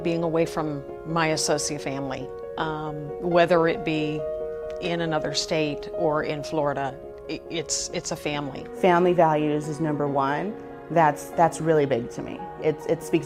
being away from my Associa family, um, whether it be in another state or in Florida. It's, it's a family. Family values is number one. That's, that's really big to me. It, it speaks